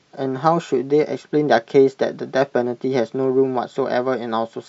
and how should they explain their case that the death penalty has no room whatsoever in our